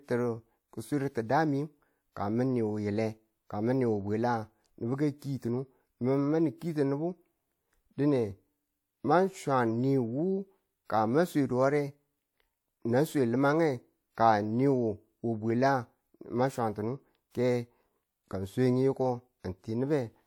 si to dami ka mi̱n ni wile ka mi̱n ni wubwila ng nubu ka kiyi tunu mi̱n manin ki ti nubu ma swan wu ka ma swedu ware na swe li̱mange ka ni wu wi bwila mwa swantunu ke ka ng swyiko ng ti nibe.